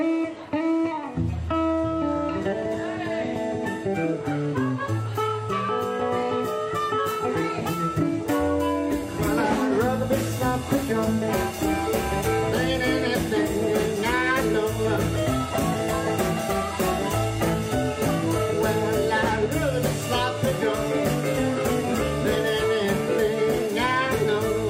you.